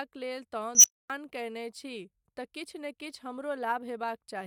लेल तँ दोकान कयने छी तँ किछु नहि किछु हमरो लाभ होयबाक